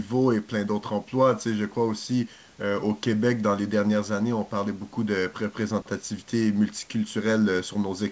niveaux et plein d'autres emplois. Tu sais, je crois aussi euh, au Québec, dans les dernières années, on parlait beaucoup de représentativité multiculturelle euh, sur nos